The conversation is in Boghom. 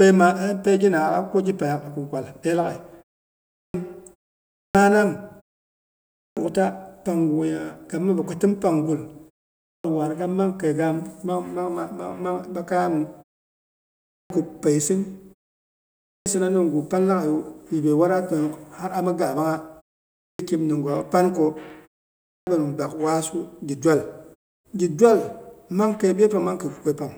pei maa hin pei gi naangnghaagha ko gi pangnghaak kɨn kwal dei laghai. maanam, gukta panguya gam maba ko tinpang gul, war gam mang keigam, mang- mang ɓakaiyamu, kub peisin, ti peisina nimgu pan laghaiyu yibei wara tangnghook har ami gaabang ngha, irikim nimgwawu panko gyabɨn bak waasu gi dwal, gi dual mang kei ɓyeet pang mang kei kukwei pang